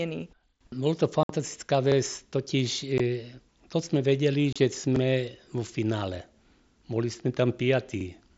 Bolo to fantastická vec, totiž e, to sme vedeli, že sme vo finále. Boli sme tam piatí.